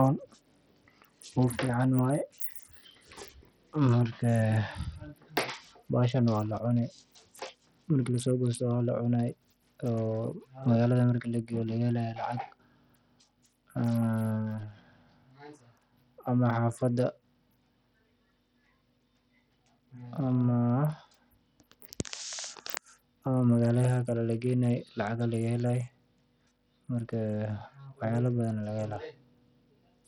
marki lasoqoyo walacuni magalada lageyo lagaheli lacag ama xafada ama magalayal kale lageyni lacag laga heli